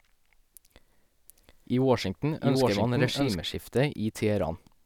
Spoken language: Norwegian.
I Washington ønsker man regimeskifte i Teheran.